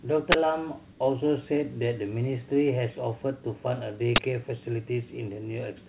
Doctor Lam also said that the ministry has offered to fund a daycare facilities in the new